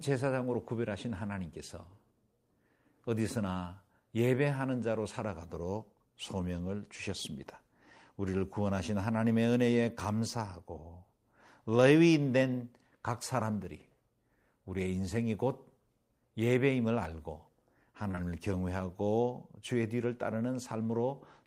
제사장으로 구별하신 하나님께서 어디서나 예배하는 자로 살아가도록 소명을 주셨습니다. 우리를 구원하신 하나님의 은혜에 감사하고 레위인 된 각 사람들이 우리의 인생이 곧 예배임을 알고 하나님을 경외하고 주의 뒤를 따르는 삶으로